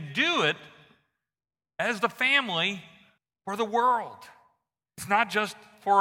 do it as the family for the world. It's not just for